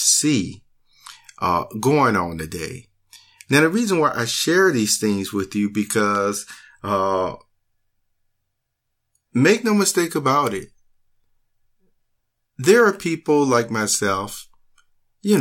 see uh, going on today. Now, the reason why I share these things with you because uh, make no mistake about it, there are people like myself, you